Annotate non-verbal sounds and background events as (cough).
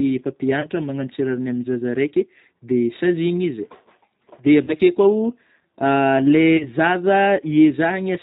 mampianatra manao ny tsy rariny amin'ny zaza raiky, de saziana izy eh, (noise) dia avy akeo koa oh (hesitation) le zaza iezahagna